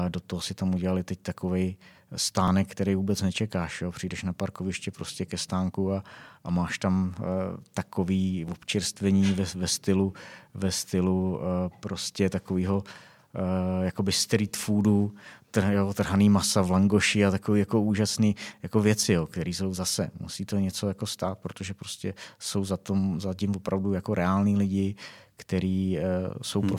do toho si tam udělali teď takový stánek, který vůbec nečekáš. Jo. Přijdeš na parkoviště prostě ke stánku a, a máš tam eh, takový občerstvení ve, ve stylu, ve stylu eh, prostě takového uh, eh, jakoby street foodu, tr, jo, trhaný masa v langoši a takové jako úžasné jako věci, jo, které jsou zase, musí to něco jako stát, protože prostě jsou za, tom, za tím opravdu jako reální lidi, který eh, jsou hmm.